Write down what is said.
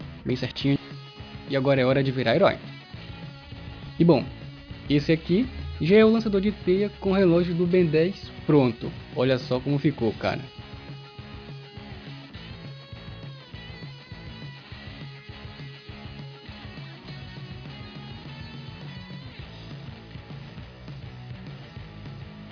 bem certinho. E agora é hora de virar herói. E bom, esse aqui já é o lançador de teia com relógio do Ben 10 pronto. Olha só como ficou, cara.